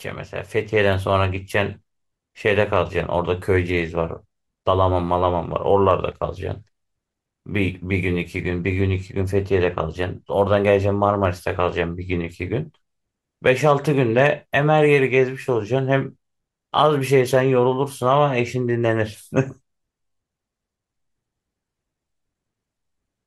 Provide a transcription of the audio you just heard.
gideceksin mesela. Fethiye'den sonra gideceksin şeyde kalacaksın. Orada Köyceğiz var. Dalaman Malaman var. Oralarda kalacaksın. Bir, bir gün iki gün. Bir gün iki gün Fethiye'de kalacaksın. Oradan geleceksin Marmaris'te kalacaksın bir gün iki gün. beş altı günde hem her yeri gezmiş olacaksın. Hem az bir şey sen yorulursun ama eşin dinlenir.